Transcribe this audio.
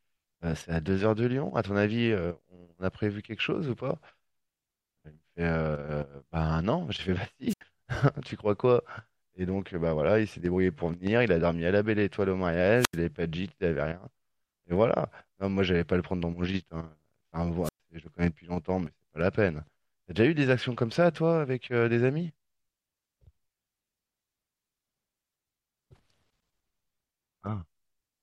euh, c'est à deux heures de Lyon. À ton avis, euh, on a prévu quelque chose ou pas? Il me fait, euh, bah non. J'ai fait, bah si. Tu crois quoi? Et donc, euh, bah voilà, il s'est débrouillé pour venir. Il a dormi à la Belle Étoile au mariage. avait pas de gîte, il avait rien. Et voilà. Non, moi, j'allais pas le prendre dans mon gîte. hein. Enfin, voilà, c'est- je le connais depuis longtemps, mais c'est pas la peine. T'as déjà eu des actions comme ça, toi, avec euh, des amis? Ah,